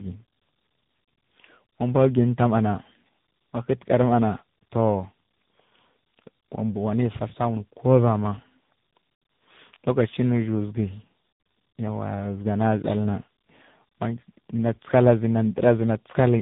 ghyi, ma mbwa nggyi nta mana, ma hǝtǝharǝ mma na, to wanǝ fa ko ra mmá lokaci nǝ zhi zughǝ zugha na zalǝ na, na tsǝgha la zǝ na ndǝrǝ